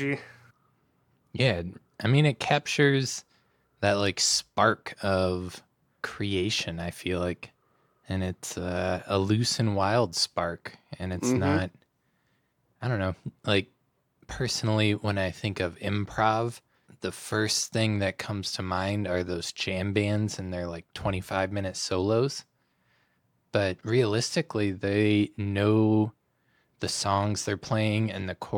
Yeah, I mean it captures that like spark of creation, I feel like. And it's uh, a loose and wild spark. And it's mm-hmm. not, I don't know, like personally, when I think of improv, the first thing that comes to mind are those jam bands and they're like 25 minute solos. But realistically, they know the songs they're playing and the chord